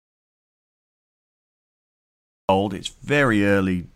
gold. It's very early